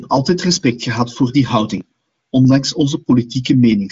altijd respect gehad voor die houding, ondanks onze politieke